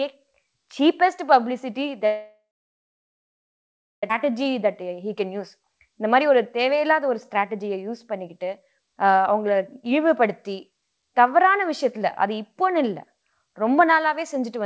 cheapest publicity that strategy that he can use இந்த மாதிரி ஒரு தேவையில்லாத ஒரு ஸ்ட்ராட்டஜியை யூஸ் பண்ணிக்கிட்டு அவங்கள இழிவுபடுத்தி தவறான விஷயத்தில் அது இப்போன்னு இல்லை ரொம்ப நாளாகவே செஞ்சுட்டு